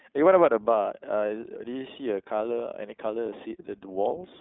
eh what about the bar uh did you see a color any color the seats at the walls